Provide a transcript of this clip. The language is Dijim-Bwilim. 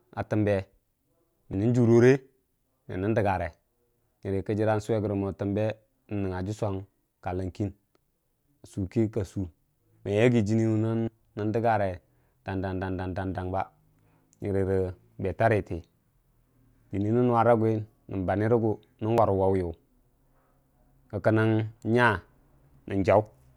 təmba yaggi me wa təmbe me nən jurore me nən dəggare, nyənkə jira nwuwerəgə mo təmbe nən nənga juswang kalang kən la su kə ka su me yaggi jini nən dəggare dang dang ba nyərə beta rətə, jəni nən nuu ra gwi nən bannə rəgu nən wu wau miyu kə kənən nya nən jau,